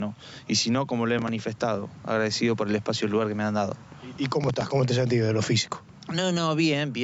Y si no, como lo he manifestado, agradecido por el espacio y el lugar que me han dado. ¿Y cómo estás? ¿Cómo te has sentido de lo físico? No, no, bien,